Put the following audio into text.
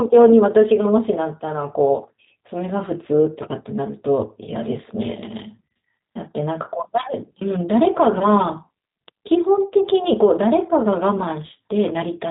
況に私がもしなったら、こう、それが普通とかってなると嫌ですね。だってなんかこう、うん、誰かが、基本的にこう誰かが我慢して成り立